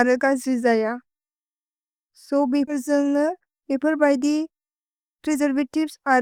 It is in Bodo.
अर गजि जय। सो, बिफुर् जेने, बिफुर् बै दि, प्रेसेर्वे तिप्स्